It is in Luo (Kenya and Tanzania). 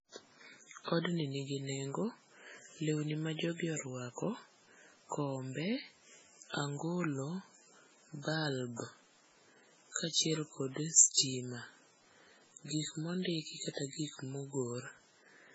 Odni nigi nengo, lewni ma jogi orwako, kombe, angolo, bulb, kaachiel kod stima. Gik mondiki kata gik mogor.